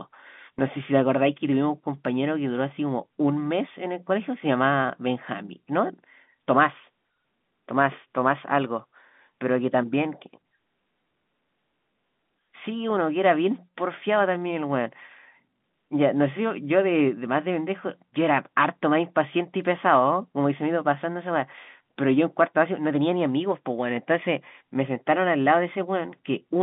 No sé si te acordáis que tuvimos un compañero que duró así como un mes en el colegio, se llamaba Benjamín, ¿no? Tomás, Tomás, Tomás algo. Pero que también, que- sí, uno que era bien porfiado también el weón. Ya, no sé, yo, yo de, de más de pendejo, yo era harto más impaciente y pesado, ¿no? Como dice me iba pasando esa weá. Pero yo en cuarto básico no tenía ni amigos, pues bueno. Entonces me sentaron al lado de ese weón que